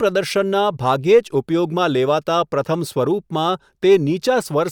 પ્રદર્શનના ભાગ્યે જ ઉપયોગમાં લેવાતા પ્રથમ સ્વરૂપમાં તે નીચા સ્વર